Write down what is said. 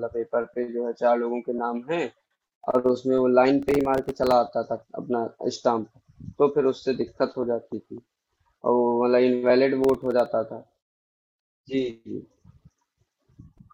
मतलब पेपर पे जो है चार लोगों के नाम हैं और उसमें वो लाइन पे ही मार के चला आता था अपना स्टाम्प तो फिर उससे दिक्कत हो जाती थी और वो मतलब इनवैलिड वोट हो जाता था जी जी